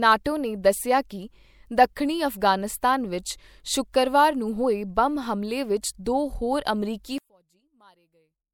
NATO ਨੇ ਦੱਸਿਆ ਕੀ ਦੱਖਣੀ ਅਫ਼ਗ਼ਾਨਿਸਤਾਨ ਵਿੱਚ ਸ਼ੁੱਕਰਵਾਰ ਨੂੰ ਹੋਏ ਬੰਬ ਹਮਲੇ ਵਿੱਚ ਦੋ ਹੋਰ ਅਮਰੀਕੀ ਫ਼ੌਜੀ ਮਾਰੇ ਗਏ।